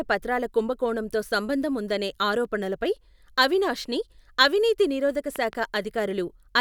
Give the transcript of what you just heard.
పత్రాల కుంభకోణంతో సంబంధం ఉందనే ఆరోపణలపై, అవినాష్ ని, అవినీతి నిరోధక శాఖ అధికారులు,